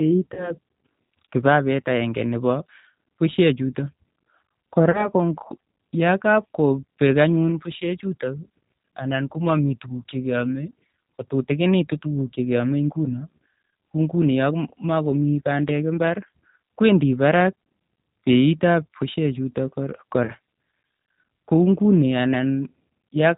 bushek kopaa ngony koyamamii tukun chekeomei koyaei beiitap bushek chutok ko paa